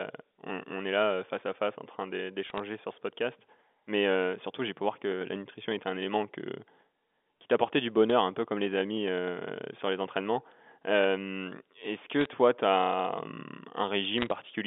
on, est là face à face en train d'échanger sur ce podcast. Mais euh, surtout, j'ai pu voir que la nutrition est un élément que, qui t'apportait du bonheur, un peu comme les amis euh, sur les entraînements. Euh, est-ce que toi, tu as hum, un régime particulier